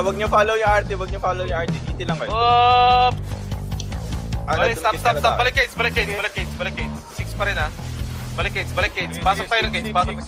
wag nyo follow yung RT, wag nyo follow yung RT. GT lang kayo. Ops! Ah, balik, stop, stop, stop. Balik gates, balik gates, balik gates, balik gates. Six pa rin ha. Ah. Balik gates, balik gates. Pasok tayo ng gates, pasok ng